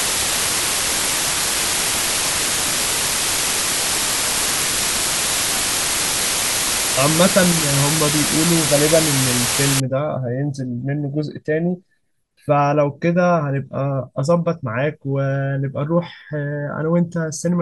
عامة هم بيقولوا غالبا إن الفيلم ده هينزل منه جزء تاني فلو كده هنبقى أظبط معاك ونبقى نروح آه، أنا وأنت السينما